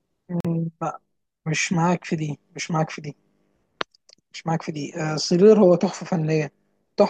مم، لا مش معاك في دي مش معاك في دي مش معاك في دي آه سيلر هو تحفه فنيه